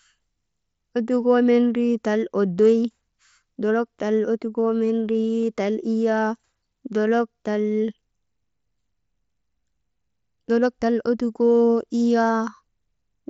iyyaa, dolok tal ottukoo mendrii tal oddoy dolok tal ottukoo mendrii tal iyyaa, dolok tal, dolok tal ottukoo iyyaa,